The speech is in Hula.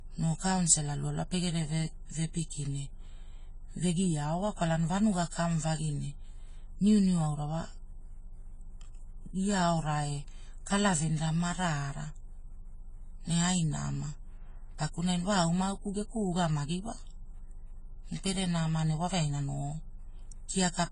Noo kaonsela lua lua pegere vepiki, vegia ao wa, kwalana venuga kamu vagi ne, niu niu aura wa, ia aorai, kalavenira mara ara, ne ai nama, pakunai wa au ma- auku geku ugamagi wa. Pere nama waveaina kiaka